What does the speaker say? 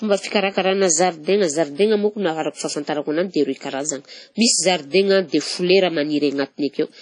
Fomba fikarakarana zaridaigna, zaridaigna moko na araka fahafantarako anany dia roy karazagny: misy zaridaigna dia folera maniry agnatiny akeo,